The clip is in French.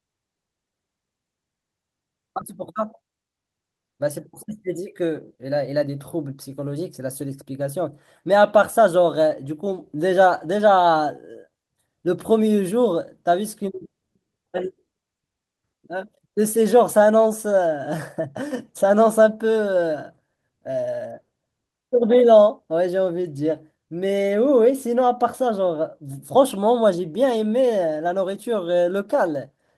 Ah, c'est pour ça. Bah, c'est pour ça que je t'ai dit que il a, il a des troubles psychologiques, c'est la seule explication. Mais à part ça, genre, euh, du coup, déjà, déjà, euh, le premier jour, t'as vu ce que le séjour, ça annonce, euh, ça annonce un peu euh, euh, Turbulent, ouais, j'ai envie de dire. Mais oui, oui, sinon, à part ça, genre, franchement, moi, j'ai bien aimé euh, la nourriture euh, locale.